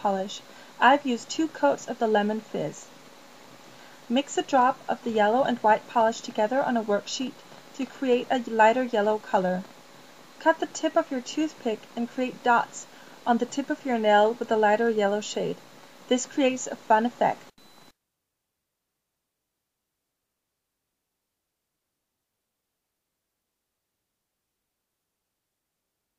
polish. I've used two coats of the Lemon Fizz. Mix a drop of the yellow and white polish together on a worksheet to create a lighter yellow color. Cut the tip of your toothpick and create dots on the tip of your nail with a lighter yellow shade. This creates a fun effect.